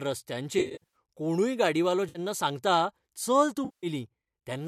रस्त्यांचेर कोणूय गाडीवालो जेन्ना सांगता, चल तूं पयलीं, तेन्ना